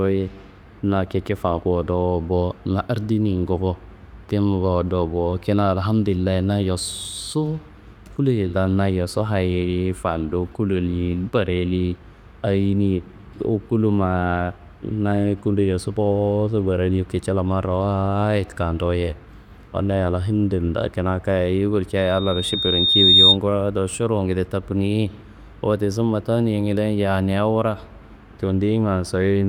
wuyi na kici fanguwo dowo bo. Na ardiniye ngufu tim nguwuwo do bo, kina Alhamdullayi na yosu kuloye ta na yosu hayi fandu kuloni ye barani ayini ye ku- kulo ma na kulo yosu ngowosu barani kicila marawayid kadoye Wallayi Alhamdullayi, kina kayi ayi gulcaye Allaro šukurociye. Yowu ngura dowo šurungede takuniye. Wote summa taniangedea yaniá wura tendi ingan sori